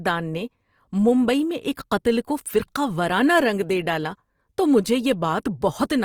دان نے ممبئی میں ایک قتل کو فرقہ وارانہ رنگ دے ڈالا تو مجھے یہ بات بہت